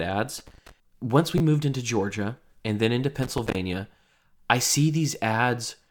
ads. Once we moved into Georgia and then into Pennsylvania, I see these ads